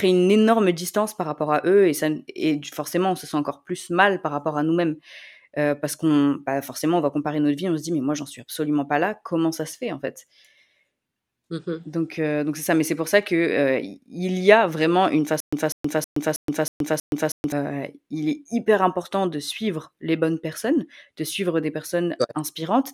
une énorme distance par rapport à eux et, ça, et forcément, on se sent encore plus mal par rapport à nous-mêmes. parce qu'on, bah, forcément, on va comparer notre vie, on se dit, mais moi, j'en suis absolument pas là. Comment ça se fait, en fait mmh Donc, donc c'est ça. Mais c'est pour ça que il y a vraiment une façon il est hyper important de suivre les bonnes personnes, de suivre des personnes inspirantes,